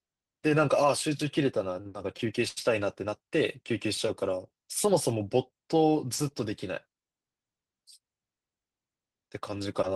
で、なんか、ああ、集中切れたな、なんか休憩したいなってなって、休憩しちゃうから、そもそも没頭ずっとできないって感じか